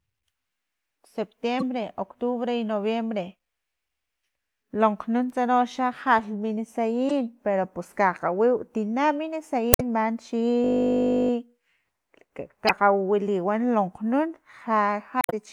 Septiembre, octubre y noviembre, lokgnunts noxa jalmin sayin pero pus kakgawiw tina min sayin manchi, k- kakgawiwiliwan lokgnun ja- ja